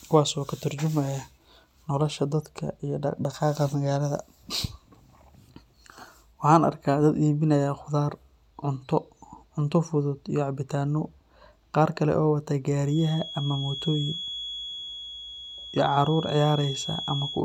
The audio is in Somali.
kuwaas oo ka tarjumaya nolosha dadka iyo dhaqdhaqaaqa magaalada. Waxaan arkaa dad iibinaya khudaar, cunto fudud iyo cabitaanno, qaar kale oo wata gaariyaraha ama mootooyin, iyo carruur ciyaaraysa ama ku